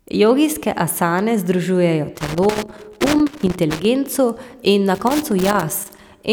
Jogijske asane združujejo telo, um, inteligenco in na koncu jaz,